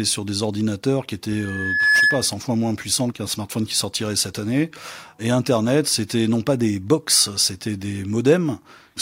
sur des ordinateurs qui étaient, euh, je sais pas, 100 fois moins puissants qu'un smartphone qui sortirait cette année. Et Internet, c'était non pas des box, c'était des modems